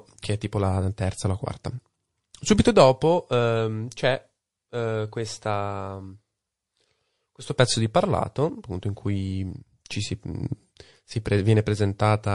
che è tipo la terza o la quarta. Subito dopo ehm, c'è eh, questa questo pezzo di parlato, appunto, in cui ci si, mm, si pre- viene presentata